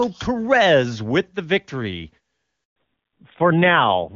Perez with the victory. For now,